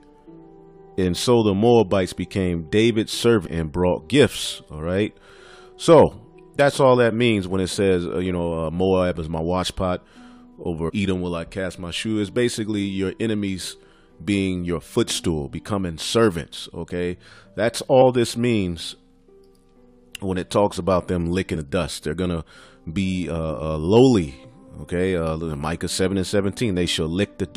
And so the Moabites became David's servant and brought gifts. All right. So that's all that means when it says, uh, you know, uh, Moab is my washpot over Edom will I cast my shoe. It's basically your enemies being your footstool, becoming servants, okay? That's all this means when it talks about them licking the dust. They're going to be uh, uh, lowly, okay? Uh, Micah 7 and 17, they shall lick the